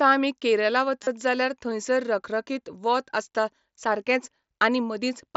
आमी केरला वचत जाल्यार थंयसर रखरखीत वोत आसता सारकेंच आनी मदींच